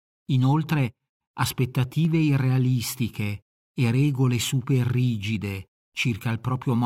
Inoltre, aspettative irrealistiche e regole super rigide circa il proprio